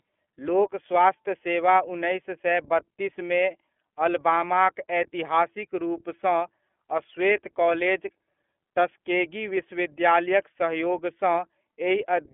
लोक स्वास्थ्य सेवा उन्नैस सए बत्तीसमे अलबामाक ऐतिहासिक रूपसँ अश्वेत कॉलेज टस्केगी विश्वविद्यालयक सहयोगसँ एहि